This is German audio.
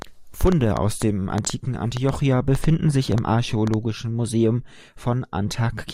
Funde aus dem antiken Antiochia befinden sich im Archäologischen Museum von Antakya.